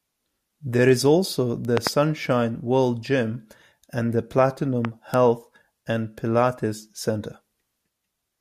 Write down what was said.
There is also the Sunshine World Gym and the Platinum Health and Pilates centre.